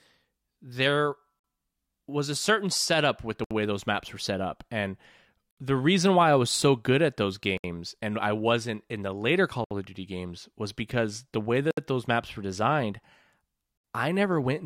there was a certain setup with the way those maps were set up. And the reason why I was so good at those games and I wasn't in the later Call of Duty games was because the way that those maps were designed, I never went